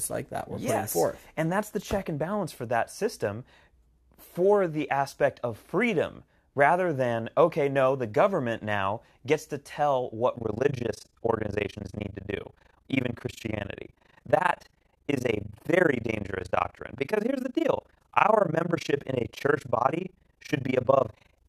like that were yes. putting forth. And that's the check and balance for that system for the aspect of freedom rather than, okay, no, the government now gets to tell what religious organizations need to do, even Christianity. That is a very dangerous doctrine because here's the deal our membership in a church body should be above